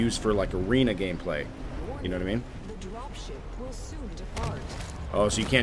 used for like arena gameplay. You know what I mean? Oh, so you can't